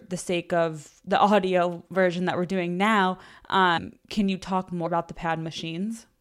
the sake of the audio version that we're doing now, um, can you talk more about the pad machines?